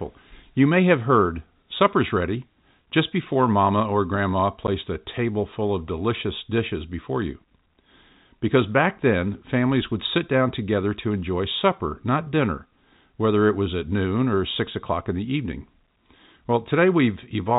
you may have heard, supper's ready, just before Mama or Grandma placed a table full of delicious dishes before you. Because back then, families would sit down together to enjoy supper, not dinner, whether it was at noon or six o'clock in the evening. Well, today we've evolved